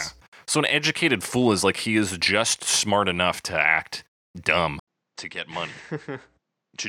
so an educated fool is like he is just smart enough to act dumb to get money to